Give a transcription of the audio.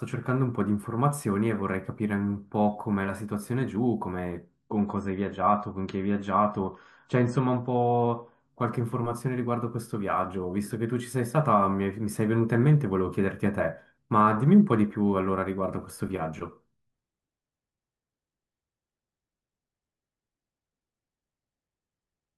cercando un po' di informazioni e vorrei capire un po' com'è la situazione giù, come, con cosa hai viaggiato, con chi hai viaggiato, cioè insomma un po' qualche informazione riguardo questo viaggio. Visto che tu ci sei stata, mi, mi sei venuta in mente, e volevo chiederti a te, ma dimmi un po' di più allora riguardo questo viaggio,